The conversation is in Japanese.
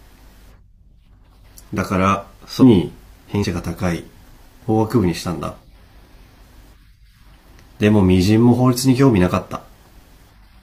だからそに偏値が高い法学部にしたんだでもみじんも法律に興味なかった